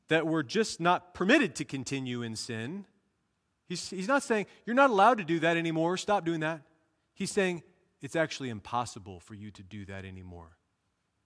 that we're just not permitted to continue in sin. He's, he's not saying, you're not allowed to do that anymore, stop doing that. He's saying, it's actually impossible for you to do that anymore.